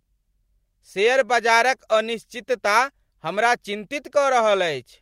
Share बजारक अनिश्चितता हमरा चिंतित क रहल अछि!